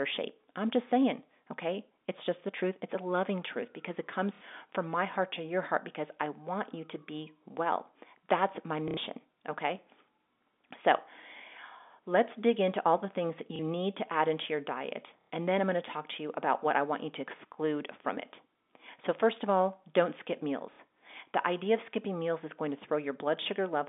shape. I'm just saying, okay? It's just the truth. It's a loving truth because it comes from my heart to your heart because I want you to be well. That's my mission, okay? So, let's dig into all the things that you need to add into your diet and then I'm going to talk to you about what I want you to exclude from it. So, first of all, don't skip meals. The idea of skipping meals is going to throw your blood sugar levels